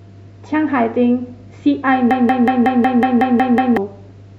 Chiang Hai Ding Seet Ai Mee